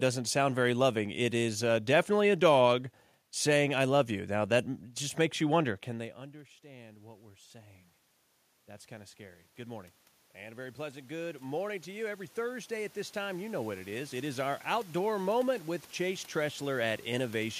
doesn't sound very loving. It is uh, definitely a dog saying I love you. Now, that just makes you wonder can they understand what we're saying? That's kind of scary. Good morning. And a very pleasant good morning to you. Every Thursday at this time, you know what it is. It is our outdoor moment with Chase Tressler at Innovation